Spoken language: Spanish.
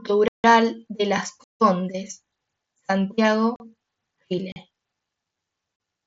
Cultural de Las Condes, Santiago, Chile.